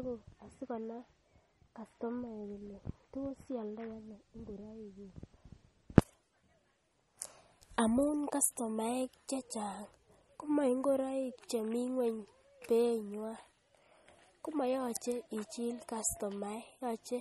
asikonai kastomaek kole tos ioldoi Ono ingoroik kuku amun kastomaek chechang komoi ingoroik chemii ngweny beit nywan komoyoche ichill kastomaek yoche